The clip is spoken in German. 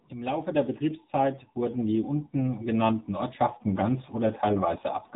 Im Laufe der Betriebszeit wurden die unten genannten Ortschaften ganz oder teilweise